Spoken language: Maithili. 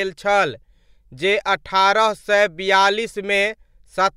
गेल छल, जे अट्ठारह सय बियालिसमे